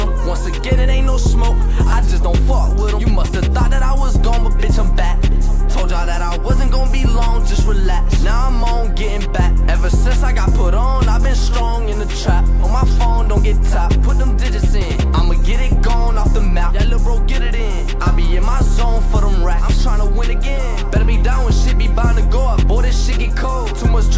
him. Once again, it ain't no smoke, I just don't fuck with him. You musta thought that I was gone, but bitch, I'm back. Told y'all that I wasn't gonna be long, just relax. Now I'm on getting back. Ever since I got put on, I've been strong in the trap. On my phone, don't get top, put them digits in. I'm